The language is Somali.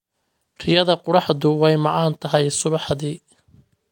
Riyada qorraxdu way macaan tahay subaxdii